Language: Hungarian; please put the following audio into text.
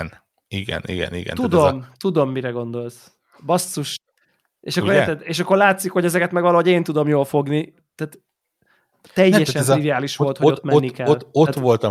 igen, igen, igen. Tudom, a... tudom, mire gondolsz. Basszus. És akkor, érted, és akkor látszik, hogy ezeket meg valahogy én tudom jól fogni. Tehát teljesen nem, triviális a, volt, ott, hogy ott, ott menni kell. Ott, ott tehát... voltam,